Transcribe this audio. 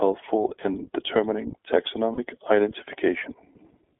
helpful in determining taxonomic identification.